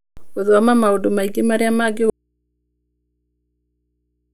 Gũthoma maũndũ maingĩ marĩa mangĩgũteithia